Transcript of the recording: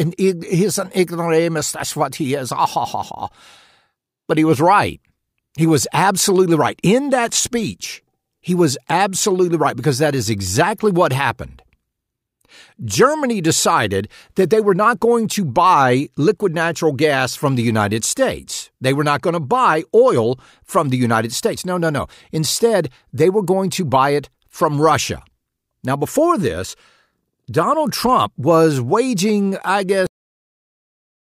an, he's an ignoramus. That's what he is. Ha ha ha ha. But he was right. He was absolutely right. In that speech, he was absolutely right because that is exactly what happened. Germany decided that they were not going to buy liquid natural gas from the United States. They were not going to buy oil from the United States. No, no, no. Instead, they were going to buy it from Russia. Now, before this, Donald Trump was waging, I guess, Cold